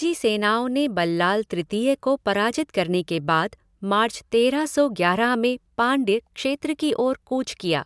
सेनाओं ने बल्लाल तृतीय को पराजित करने के बाद मार्च तेरह सौ ग्यारह में पाँड्य क्षेत्र की ओर कूच किया।